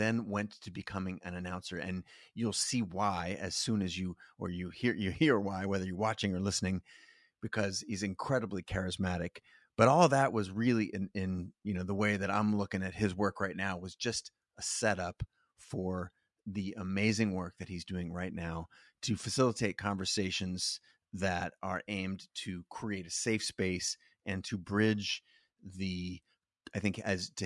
then went to becoming an announcer and you'll see why as soon as you or you hear you hear why whether you're watching or listening because he's incredibly charismatic but all that was really in in you know the way that I'm looking at his work right now was just a setup for the amazing work that he's doing right now to facilitate conversations that are aimed to create a safe space and to bridge the I think, as to